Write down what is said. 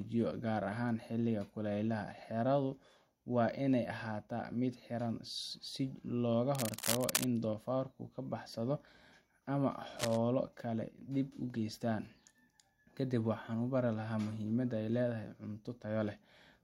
xeraadu waa in ee ahata miid xiran si loga hortago in donfarku kabaxsado ama xolo kale dib u gestan,